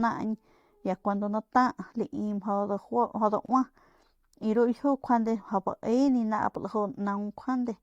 ya kuandu nata lai mjau daju lai mjau daua y ru ljiu njuande mjau bae ni nau laju naung njuande